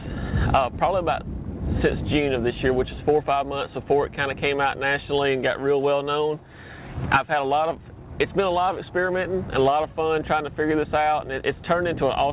uh, probably about since June of this year, which is four or five months before it kind of came out nationally and got real well known. I've had a lot of it's been a lot of experimenting and a lot of fun trying to figure this out, and it, it's turned into an awesome